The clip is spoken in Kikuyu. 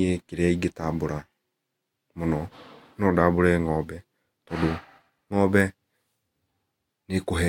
kĩrĩa ingĩtambũra mũno nondambũre ng'ombe tondũ ng'ombe nĩĩkũheaga